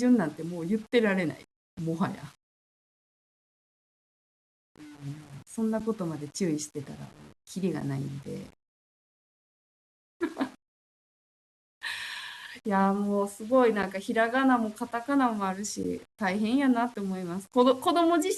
順なんてもう言ってられない。もはや。もうね、そんなことまで注意してたらもうキリがないんで。いやー、もうすごいなんかひらがなもカタカナもあるし、大変やなって思います。子ど、子供自